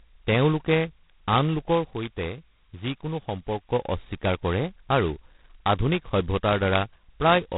তেওঁলোকে আন লোকৰ সৈতে যিকোনো সম্পৰ্ক অস্বীকাৰ কৰে আৰু আধুনিক সভ্যতাৰ দ্বাৰা প্ৰায়